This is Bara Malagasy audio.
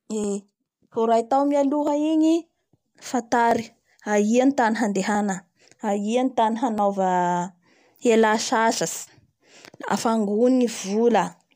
Vo raitao mialoha igny, fantary aia ny tany handehana, aia ny tany hanaova- hiala sasatsy, lafa angòny ny vola.